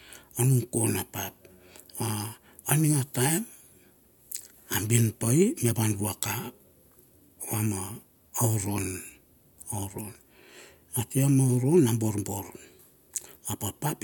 anung kona pap a aning ataem abin pai mia van vua ka vua ma a oron aoron atia ma oron a borbor. Ap apap